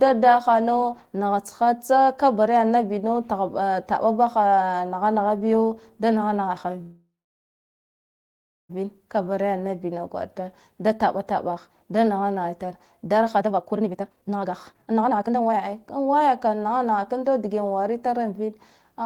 da hano naha tsha tsa kabari ah nabino tah ba taɓa baha naha naha biyo da naha naha ha vin kabarin an nabina kwara itar, da taɓa taɓa ha da naha naha ha itar dalaha da vakakur nivitar nah gaha an naha naha kanda an waya ai an woya kam naha naha kanda dage wara itare an vin